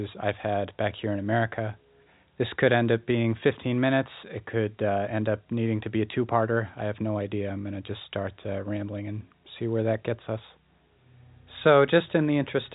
I've had back here in America. This could end up being 15 minutes. It could uh, end up needing to be a two parter. I have no idea. I'm going to just start uh, rambling and see where that gets us. So, just in the interest